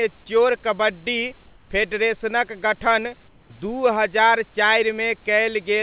amateur kabaddi फेडरेशनक गठन दू हजार चारिमे कयल